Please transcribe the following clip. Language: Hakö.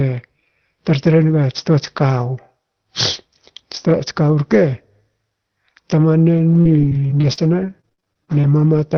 tratra engats toats kawu. Ats kawu rke. tamanen ni nesna ne